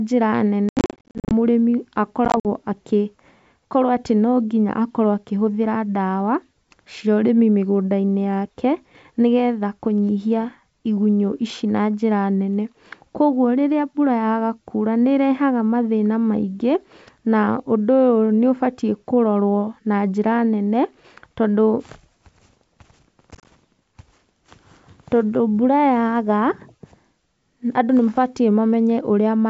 njĩra nene, na mũrĩmi akoragwo agĩkorwo atĩ no nginya akorwo angĩhũthĩra ndawa cia ũrĩmi mĩgũnda-inĩ yake nĩ getha kũnyihia igunyũ ici na njĩra nene. Kogwo rĩrĩa mbura yaga kuura nĩ ĩrehaga mathĩna maingĩ, na ũndũ ũyũ nĩ ũbatiĩ kũrorwo na njĩra nene tondũ, tondũ mbura yaaga andũ nĩ mabatiĩ mamenye ũrĩa